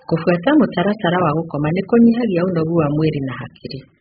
Kũfuata mũtaratara wa gũkoma nĩ kũnyihagia ũnogu wa mwĩri na hakiri.